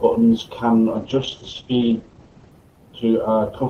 buttons can adjust the speed to a